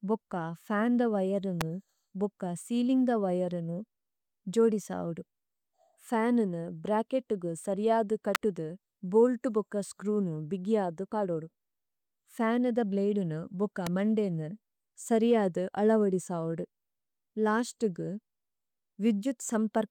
ബൊക്കാ, fan വയരനു ബൊക്കാ സിലിംദ വയരനു ജോഡിസാവഡു। ഫാന്നു ബ്രാകെട് ഗു സരിയാദു കട്ടുദു ബൊല്ട് ബൊക്ക സ്ക്രൂനു ബിഗിയാദു പഡോദു। ഫാന്നദ ബ്ലേഡിന ബൊക്ക മംഡേനു സരിയാദു അളവഡിസാവഡു। ലാസ്ടഗു വിജ്യുത് സമ്പര്കനു